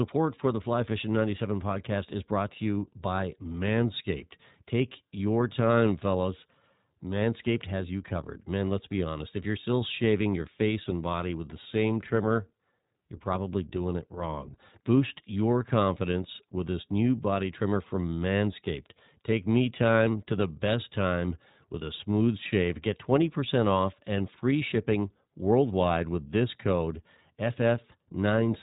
support for the Fly Fishing 97 podcast is brought to you by Manscaped. Take your time, fellas. Manscaped has you covered. Men, let's be honest. If you're still shaving your face and body with the same trimmer, you're probably doing it wrong. Boost your confidence with this new body trimmer from Manscaped. Take me time to the best time with a smooth shave. Get 20% off and free shipping worldwide with this code FF97